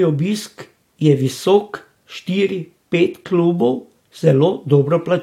obisk je visok, štiri, pet klubov zelo dobro